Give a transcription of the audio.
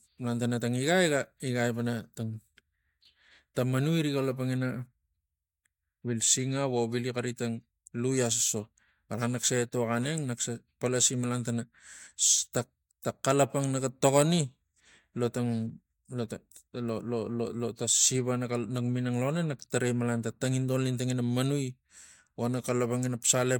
malantana tang ngai ga igai pana tang la manui rik xalapang ina vili singa vo vili xaritang lui asoso? Gava nak se etok aneng nak se palasi malantana ta- ta xalapang naga to kon lo tang lo tang lo- lo- lo lo ta siva naga minang lono mak tarai tang tangintol ina tangina manui vonak xalapang pasal